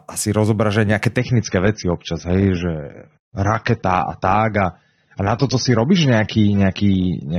asi rozobraže nejaké technické veci občas, hej, že raketa a tak a, a na toto si robíš nejaký, nejaký,